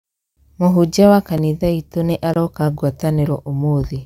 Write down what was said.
Mũhunjia wa kanitha itũ nĩ aroka ngwataniro ũmũthĩ.